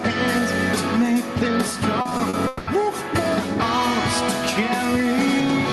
hands to make them strong, lift my arms to carry